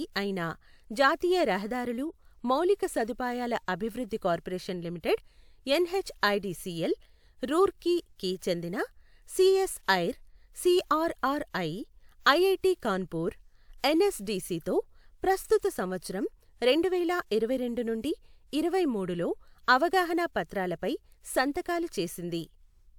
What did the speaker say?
అయిన జాతీయ రహదారులు మౌలిక సదుపాయాల అభివృద్ధి corporation limited N H IDCL, రూర్కీకి చెందిన CSIR CRRI, IIT Kanpur, N S డిసితో ప్రస్తుత సంవత్సరం రెండువేల ఇరవైరెండు నుండి ఇరవైమూడులో అవగాహనా పత్రాలపై సంతకాలు చేసింది.